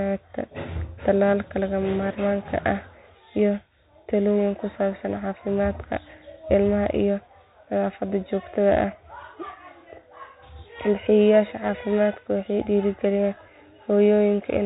inay hubiyaan